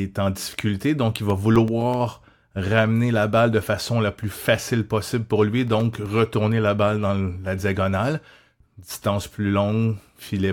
est en difficulté, donc il va vouloir ramener la balle de façon la plus facile possible pour lui, donc retourner la balle dans la diagonale, distance plus longue, filet